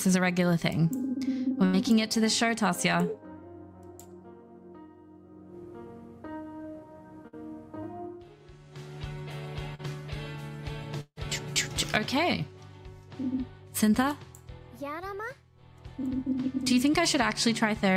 as a regular thing. We're making it to the show, Tasia. Okay. Cinta? Yarama? Do you think I should actually try